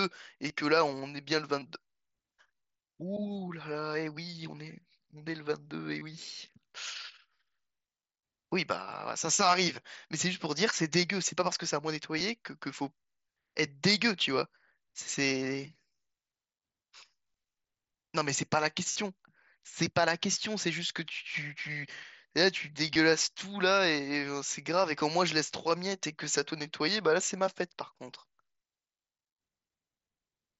et que là, on est bien le 22. Ouh là là, eh oui, on est, on est le 22, eh oui. Oui, bah ça, ça arrive. Mais c'est juste pour dire que c'est dégueu. C'est pas parce que c'est à moi nettoyer que, que faut être dégueu, tu vois. C'est... Non, mais c'est pas la question. C'est pas la question, c'est juste que tu, tu, tu- Là, tu dégueulasses tout, là, et, euh, c'est grave. Et quand moi, je laisse trois miettes et que ça te nettoyer, bah là, c'est ma fête, par contre.